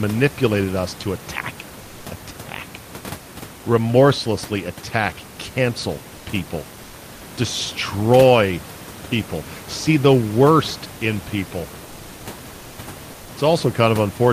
manipulated us to attack, attack, remorselessly attack, cancel people, destroy people, see the worst in people. It's also kind of unfortunate